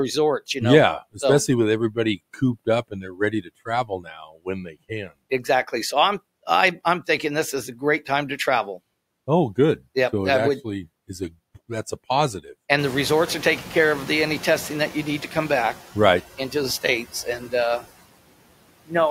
resorts, you know. Yeah, especially so, with everybody cooped up and they're ready to travel now when they can. Exactly. So I'm I, I'm thinking this is a great time to travel. Oh, good. Yeah, so that actually would, is a that's a positive. And the resorts are taking care of the any testing that you need to come back right into the states, and uh, no,